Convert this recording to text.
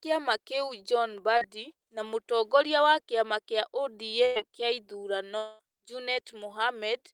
kĩama kĩu John Mbadi na mũtongoria wa kĩama kĩa ODM kĩa ithurano Junet Mohamed